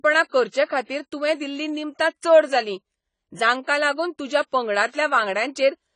करचेखातीर तुवें दिल्लीं निमतां चड जालीं, जांकां लागून तुज्या पंगडांतल्या वांगड्यांचेर